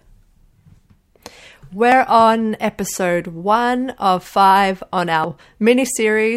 We're on episode one of five on our mini series